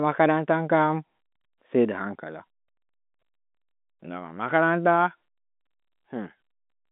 makarantan kau saidi hankala ndama makarantaa